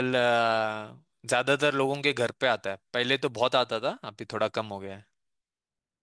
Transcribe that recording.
अ, ज्यादातर लोगों के घर पे आता है पहले तो बहुत आता था अभी थोड़ा कम हो गया है